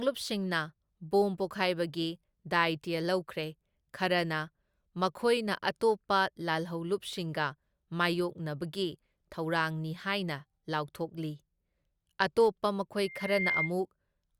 ꯀꯥꯡꯂꯨꯄꯁꯤꯡꯅ ꯕꯣꯝ ꯄꯣꯈꯥꯏꯕꯒꯤ ꯗꯥꯏꯇ꯭ꯌ ꯂꯧꯈ꯭ꯔꯦ, ꯈꯔꯅ ꯃꯈꯣꯏꯅ ꯑꯇꯣꯞꯄ ꯂꯥꯜꯍꯧꯂꯨꯞꯁꯤꯡꯒ ꯃꯥꯢꯌꯣꯛꯅꯕꯒꯤ ꯊꯧꯔꯥꯡꯅꯤ ꯍꯥꯏꯅ ꯂꯥꯎꯊꯣꯛꯂꯤ, ꯑꯇꯣꯞꯄ ꯃꯈꯣꯏ ꯈꯔꯅ ꯑꯃꯨꯛ